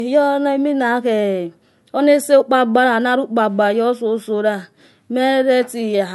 iyo emonakho ona ese ukpakpala naru ulepakpayo sosola. mele isi